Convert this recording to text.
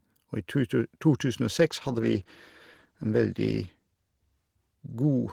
Og i tu tu to tusen og seks hadde vi en veldig god